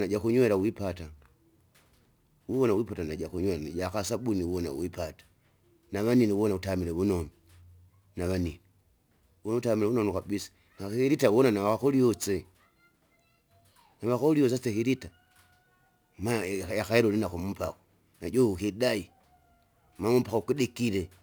najakunywela wipata, wiwona wipata najakunywera nijakasabuni uwona wipata, navanino uwona utamile vunonu navani. Woutamile wunonu kabis nakilita wuna navakuliuse, navakolusese ikilita ma iya yakahera ulinako mumpaku najuge ukidai ma umpaka ukudekire,